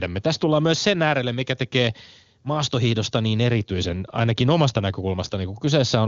Tässä tullaan myös sen äärelle, mikä tekee maastohiidosta niin erityisen, ainakin omasta näkökulmasta, niin kun kyseessä on